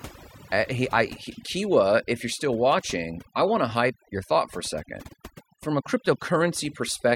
he, I, he, Kiwa, if you're still watching, I want to hype your thought for a second. From a cryptocurrency perspective,